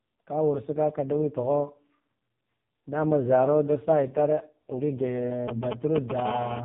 ka wursgaka da witgho dama zaro da saghitare ngige batrut da